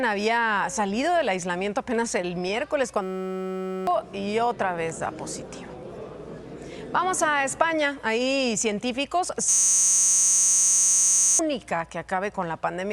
había salido del aislamiento apenas el miércoles cuando y otra vez da positivo. Vamos a España. Ahí científicos siguen única que acabe con la pandemia